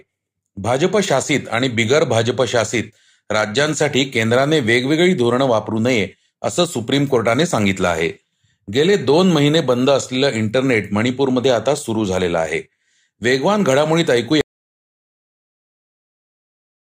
भाजप शासित आणि बिगर भाजप शासित राज्यांसाठी केंद्राने वेगवेगळी धोरणं वापरू नये असं सुप्रीम कोर्टाने सांगितलं आहे गेले दोन महिने बंद असलेलं इंटरनेट मणिपूरमध्ये आता सुरू झालेलं आहे वेगवान घडामोडीत ऐकूया